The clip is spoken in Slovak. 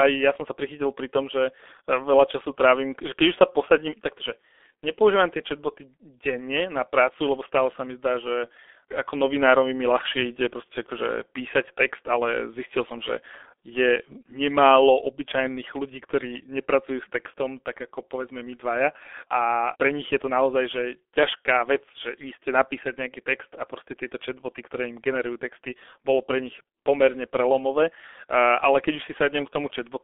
a ja som sa prichytil pri tom, že eh, veľa času trávim, že keď už sa posadím, tože nepoužívam tie chatboty denne na prácu, lebo stále sa mi zdá, že ako novinárovi mi ľahšie ide proste akože písať text, ale zistil som, že je nemálo obyčajných ľudí, ktorí nepracujú s textom, tak ako povedzme my dvaja. A pre nich je to naozaj že ťažká vec, že ísť napísať nejaký text a proste tieto chatboty, ktoré im generujú texty, bolo pre nich pomerne prelomové, ale keď už si sadnem k tomu chatbotovi,